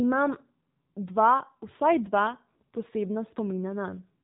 Imam dva vsaj dva posebna spomina nanj.